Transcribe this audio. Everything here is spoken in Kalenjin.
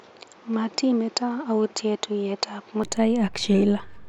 Matimetaa autye tuiyetab mutai ak Sheila.